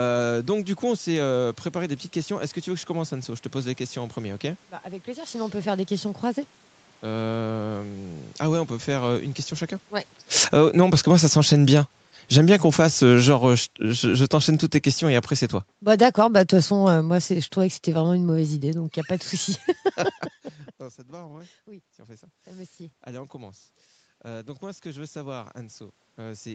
Euh, donc, du coup, on s'est euh, préparé des petites questions. Est-ce que tu veux que je commence, Anso Je te pose les questions en premier, ok bah, Avec plaisir, sinon on peut faire des questions croisées. Euh, ah ouais, on peut faire une question chacun Ouais. non, parce que moi, ça s'enchaîne bien. J'aime bien qu'on fasse euh, genre, euh, je, t'enchaîne toutes tes questions et après c'est toi. Bah d'accord, bah, de toute façon, euh, moi c'est, je trouvais que c'était vraiment une mauvaise idée, donc il n'y a pas de souci. ça te va en vrai Oui. Si on fait ça. Ça me Allez, on commence. donc moi, ce que je veux savoir, Anso, c'est